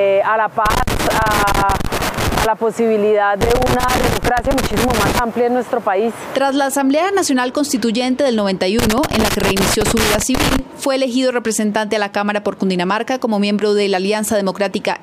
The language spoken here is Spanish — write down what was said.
a la paz, a a la posibilidad de una democracia muchísimo más amplia en nuestro país. Tras la Asamblea Nacional Constituyente del 91, en la que reinició su vida civil, fue elegido representante a la Cámara por Cundinamarca como miembro de la Alianza Democrática